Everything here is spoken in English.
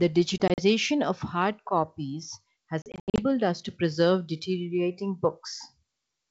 The digitization of hard copies has enabled us to preserve deteriorating books.